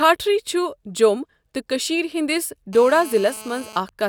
ٹھاٹِھرِی چھُ جۆم تہٕ کٔشیٖر ہِندِس ڈُوڈا ضِلَص مَنٛز اَكھ